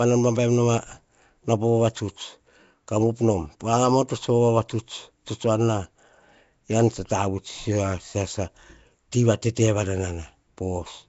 nan babaim nom a nao pova vavatuts, ka op nom, ka amoto tso vavatuts tsotsoar na, ean ts tavuts siso sasa, ati va tete varenana po os.